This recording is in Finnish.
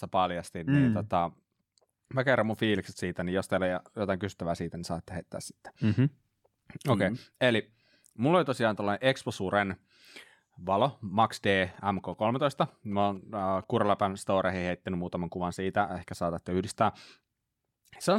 paljastin, niin mm. niin tota, mä kerron mun fiilikset siitä, niin jos teillä on jotain kysyttävää siitä, niin saatte heittää sitten. Mm-hmm. Okei, okay. mm-hmm. eli mulla oli tosiaan tällainen Exposuren valo, Max D MK13. Mä oon äh, Kurlapan storeihin heittänyt muutaman kuvan siitä, ehkä saatatte yhdistää. Se on